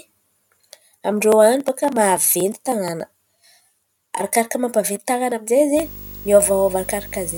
amin-drô an̈y baka maventy tanàn̈a. Arakaraka mampaventy tan̈àna zen̈y, miôvaôva arakaraka